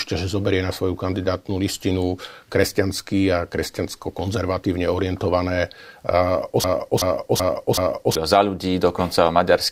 že zoberie na svoju kandidátnu listinu kresťanský a kresťansko-konzervatívne orientované e, o za ľudí, dokonca o maďarských